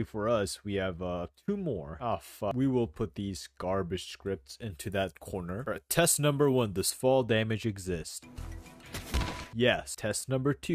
for us, we have uh, two more. Ah, oh, fuck. We will put these garbage scripts into that corner. Right, test number one, does fall damage exist? Yes, test number two,